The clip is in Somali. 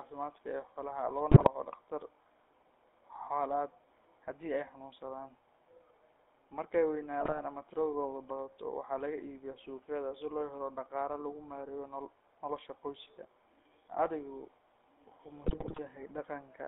caafimaad ee xoolaha, loona waco dhakhtar xoolaad haddii ay xanuunsadaan. Markay weynaadaan ama tiradoodu badato, waxaa laga iibiyaa suuqyada si loo helo dhaqaale lagu maareeyo nolosha qoyska. Adhigu wuxuu muhiim u yahay dhaqanka